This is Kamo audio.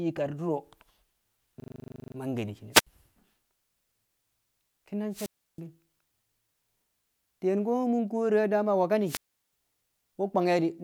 yi̱kar du̱ro̱ mangke̱ di̱ shi̱ne̱. Ki̱na bi̱li̱ngki̱n, diyen ko̱ na mu̱ kuwo di̱re̱ daam a wakani wu̱ kwange̱ di̱